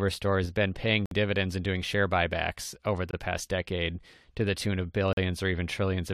stores, been paying dividends and doing share buybacks over the past decade to the tune of billions or even trillions of